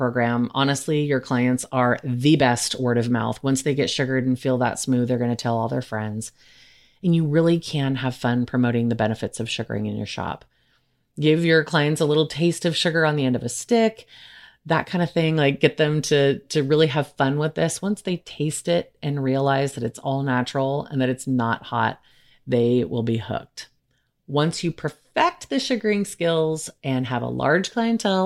program. Honestly, your clients are the best word of mouth. Once they get sugared and feel that smooth, they're going to tell all their friends. And you really can have fun promoting the benefits of sugaring in your shop. Give your clients a little taste of sugar on the end of a stick, that kind of thing. Like get them to, to really have fun with this. Once they taste it and realize that it's all natural and that it's not hot, they will be hooked. Once you perfect the sugaring skills and have a large clientele